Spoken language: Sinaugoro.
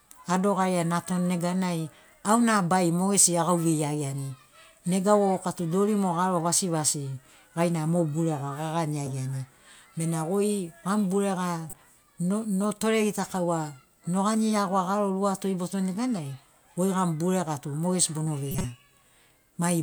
tadogariani atoni neganai auna bai mogesi agauvei iagiani nega vovoka tu dori mo garo vasivasi gaina mo burega gagani iagiani bena goi am burega non notore gitakaua nogani iagoa garo rua toi botoni neganai goi gamu burega tu mogesi bono veia mai